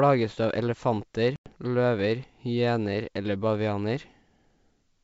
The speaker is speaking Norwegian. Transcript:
Plages du av elefanter , løver , hyener eller bavianer?